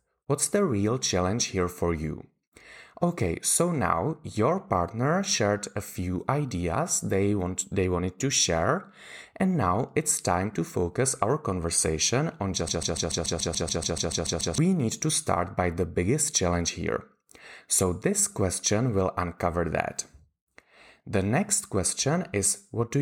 What's the real challenge here for you? Okay, so now your partner shared a few ideas they want they wanted to share, and now it's time to focus our conversation on just We need to start by the biggest challenge here. So this question will uncover that. The next question is what do